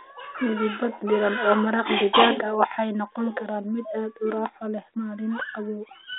Madiibad diirran oo maraq digaag ah waxay noqon kartaa mid aad u raaxo leh maalin qabow.